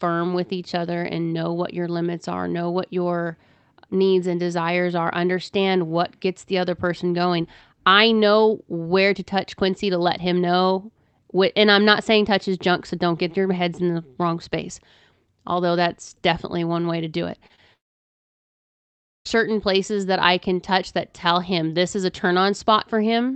firm with each other and know what your limits are, know what your needs and desires are, understand what gets the other person going. I know where to touch Quincy to let him know. And I'm not saying touch is junk, so don't get your heads in the wrong space, although that's definitely one way to do it. certain places that I can touch that tell him this is a turn on spot for him,